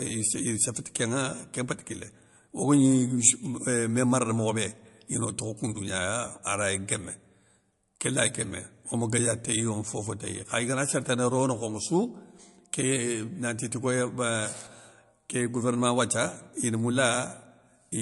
i isafa ti kén nŋa, kén mpate kilé, ogagni missou mé marana mokhobé inotokho koundou gna, aray guémé, ké lay guémé, oma gadia té yon fofo téy kha iganati sér tana ro nokhonŋassou, ké nanti ti koya ba ké gouverma wathia, ina moula, i